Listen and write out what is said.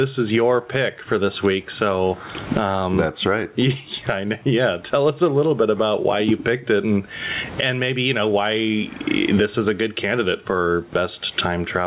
this is your pick for this week. So um, that's right. Yeah, yeah. Tell us a little bit about why you picked it and and maybe you know why this is a good candidate for best time